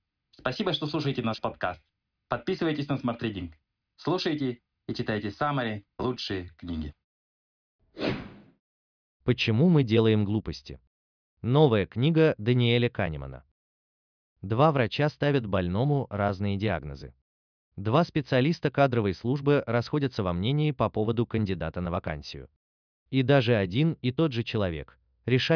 Спасибо, что слушаете наш подкаст. Подписывайтесь на Smart Reading. Слушайте и читайте самые лучшие книги. Почему мы делаем глупости? Новая книга Даниэля Канемана. Два врача ставят больному разные диагнозы. Два специалиста кадровой службы расходятся во мнении по поводу кандидата на вакансию. И даже один и тот же человек решает